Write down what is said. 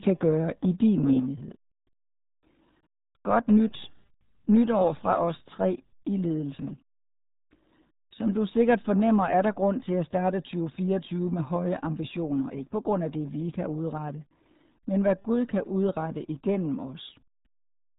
kan gøre i din menighed. Godt nyt, nyt over fra os tre i ledelsen. Som du sikkert fornemmer, er der grund til at starte 2024 med høje ambitioner, ikke på grund af det, vi kan udrette, men hvad Gud kan udrette igennem os.